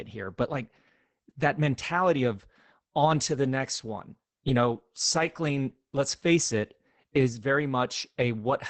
here. But like that mentality of on to the next one. You know, cycling, let's face it, is very much a what